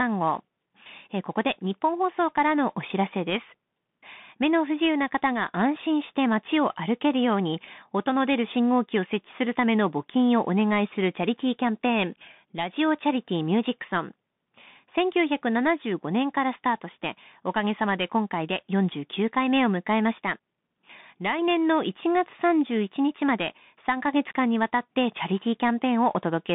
刊号。ここで日本放送からのお知らせです。目の不自由な方が安心して街を歩けるように、音の出る信号機を設置するための募金をお願いするチャリティーキャンペーン、ラジオチャリティーミュージックソン。1975年からスタートして、おかげさまで今回で49回目を迎えました。来年の1月31日まで3ヶ月間にわたってチャリティーキャンペーンをお届